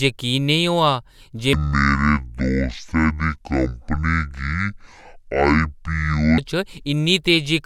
जकीन नेईं होआ जे मेरे दोस्तै दी कंपनी गी आईपीओ च इन्नी तेजी